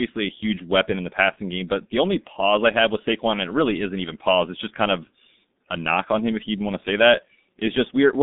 obviously a huge weapon in the passing game. But the only pause I have with Saquon, and it really isn't even pause, it's just kind of – a knock on him, if you even want to say that, is just we're we're